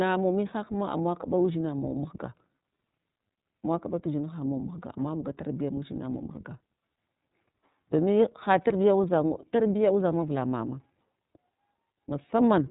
namau mihahina amawa kaba uɗzina mawa mahga, amawa kaɓa tudzinha mawa mahga, ama maga tarbiya mudzina mawa mahga, domin ha tarbiya udzan'ngu, tarbiya udzanma avla mama masaman